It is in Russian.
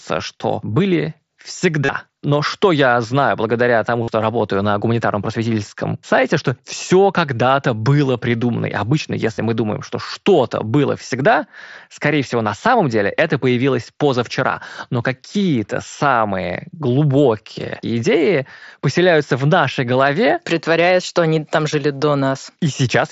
что были всегда но что я знаю благодаря тому, что работаю на гуманитарном просветительском сайте, что все когда-то было придумано. И обычно, если мы думаем, что что-то было всегда, скорее всего, на самом деле это появилось позавчера. Но какие-то самые глубокие идеи поселяются в нашей голове. Притворяясь, что они там жили до нас. И сейчас